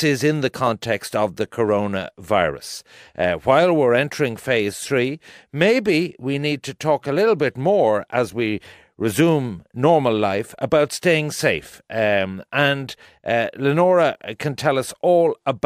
is in the context of the coronavirus. Uh, while we're entering phase three, maybe we need to talk a little bit more as we resume normal life about staying safe. Um, and uh, Lenora can tell us all